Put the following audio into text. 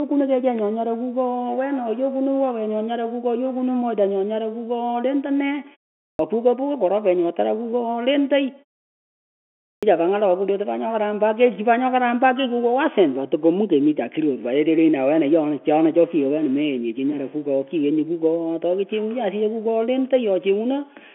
yokunah kechenyoh nyarah kukah ooh wenah yokunah wawenyoh nyarah kukah yokunah modahnyoh nyarah kukah ooh lendeneh ooh kukah pukah koropenyoh ataran kukah ooh lenday michah pah ngalah kuletah nyoh koram pat keychih nyokaram pat kikukuwesen toth mingech michah kiror pat yeteh lenyinan wenah mechyonah cho kiah wenah ameenyeh chin nyarah ooh kiioh nyih kokah ooh tokuchengish yeh asiyech kukah ooh lenday ooh chengunah